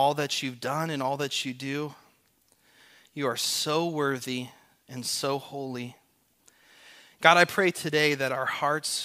all that you've done and all that you do. You are so worthy and so holy. God, I pray today that our hearts